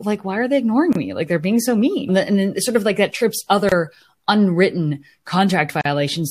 like, why are they ignoring me? Like, they're being so mean. And and then sort of like that trips other unwritten contract violations